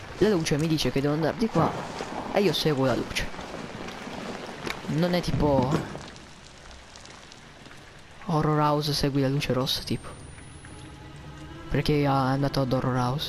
La luce mi dice che devo andare di qua e io seguo la luce. Non è tipo... Horror House segui la luce rossa tipo. Perché è andato ad Horror House.